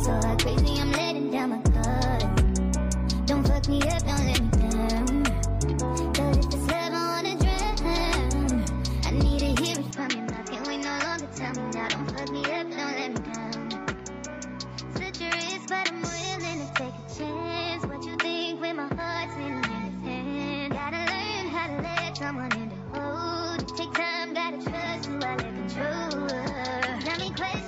donde let